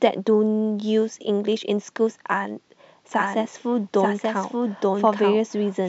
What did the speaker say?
that do use English in schools are successful don't count for various reasons